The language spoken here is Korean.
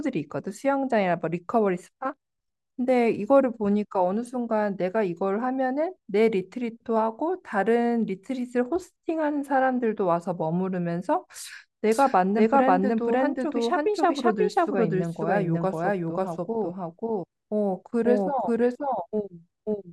있거든. 수영장이나 뭐 리커버리 스파. 근데 이거를 보니까 어느 순간 내가 이걸 하면은 내 리트리트도 하고 다른 리트릿을 호스팅하는 사람들도 와서 머무르면서 내가 만든 브랜드도 한쪽에 샵인샵으로 늘 수가 있는 거야. 요가 수업도 하고. 어, 그래서, 어,